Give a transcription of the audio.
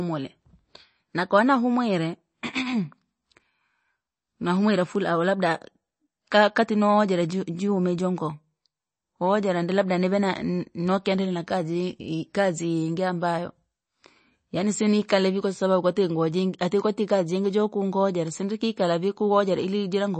humule. Nako nahumwire nahumwire fula auu labda ka- kati noojire juu jume ijo ingo, wojera ndiri labda nive na- na- nokendelea na kazi i- ikazi yingi ambayo, yaani si nikale vii kwasababu kwati ngoo jingi ati kwatite kazi jingi jokungojera sindrikikala vii kawojera ili jira ngoo